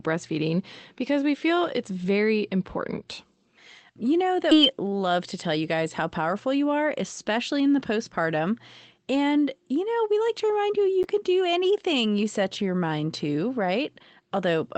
breastfeeding, because we feel it's very important. You know that we love to tell you guys how powerful you are, especially in the postpartum. And, you know, we like to remind you you can do anything you set your mind to, right? although,